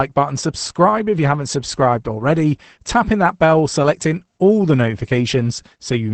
like button, subscribe if you haven't subscribed already, tapping that bell, selecting all the notifications so you